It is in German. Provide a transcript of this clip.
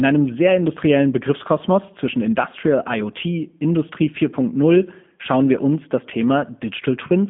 einem sehr industriellen Begriffskosmos zwischen Industrial IoT, Industrie 4.0 schauen wir uns das Thema Digital Twins